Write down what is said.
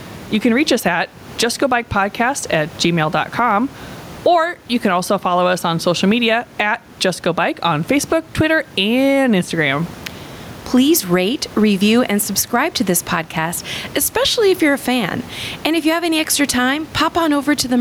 you can reach us at justgobikepodcast at gmail.com, or you can also follow us on social media at Just Go Bike on Facebook, Twitter, and Instagram. Please rate, review, and subscribe to this podcast, especially if you're a fan. And if you have any extra time, pop on over to the